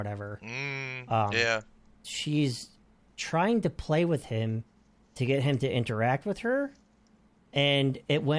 whatever. Mm, um, yeah. She's trying to play with him to get him to interact with her, and it went